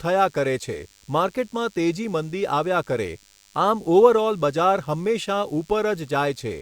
થયા કરે છે માર્કેટમાં તેજી મંદી આવ્યા કરે આમ ઓવરઑલ બજાર હંમેશાં ઉપર જ જાય છે